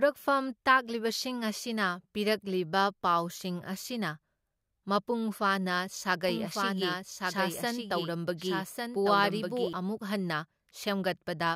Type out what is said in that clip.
ꯍꯧꯔꯛꯐꯝ ꯇꯥꯛꯂꯤꯕꯁꯤꯡ ꯑꯁꯤꯅ ꯄꯤꯔꯛꯂꯤꯕ ꯄꯥꯎꯁꯤꯡ ꯑꯁꯤꯅ ꯃꯄꯨꯡ ꯐꯥꯅ ꯁꯥꯒꯩ ꯑꯁꯤꯒꯤ ꯁꯥꯁꯟ ꯇꯧꯔꯝꯕꯒꯤ ꯄꯨꯋꯥꯔꯤꯕꯨ ꯑꯃꯨꯛ ꯍꯟꯅ ꯁꯦꯝꯒꯠꯄꯗ